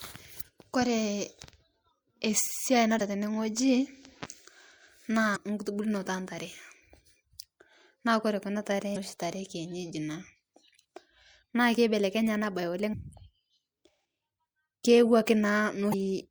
Kore esiai nadolita tene ng'oji naa nkutubulnoto entare naa kore kuna taree noshi taree ekienyeji naa, naa keibelekenye ana bai oleng' keewaki naa noshi